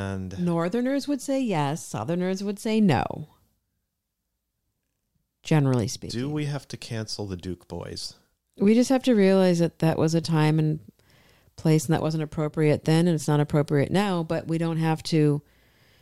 And Northerners would say yes, Southerners would say no. Generally speaking, do we have to cancel the Duke Boys? We just have to realize that that was a time and place and that wasn't appropriate then and it's not appropriate now, but we don't have to